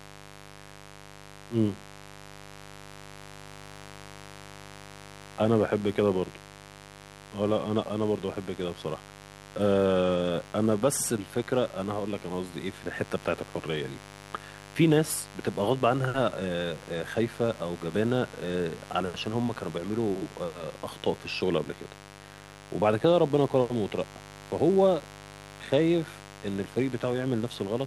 امم انا بحب كده برضو اه لا انا انا برضو بحب كده بصراحه أه انا بس الفكره انا هقول لك انا قصدي ايه في الحته بتاعت الحريه دي في ناس بتبقى غصب عنها آه، آه، خايفة أو جبانة آه، علشان هم كانوا بيعملوا آه، أخطاء في الشغل قبل كده وبعد كده ربنا كرمه وترقى فهو خايف إن الفريق بتاعه يعمل نفس الغلط